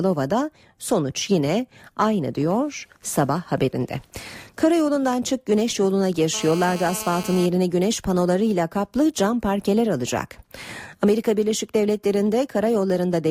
Yalova'da sonuç yine aynı diyor Sabah haberinde. Karayolundan çık güneş yoluna gir. asfaltın yerine güneş panolarıyla kaplı cam parkeler alacak. Amerika Birleşik Devletleri'nde karayollarında